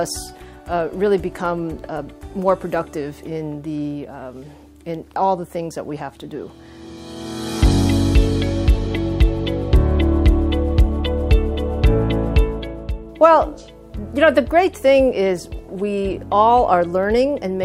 us uh, really become more productive in, the, um, in all the things that we have to do. Well, you know, the great thing is we all are learning and